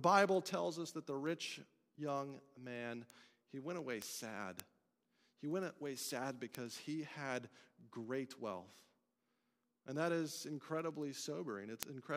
Bible tells us that the rich young man, he went away sad. He went away sad because he had great wealth. And that is incredibly sobering. It's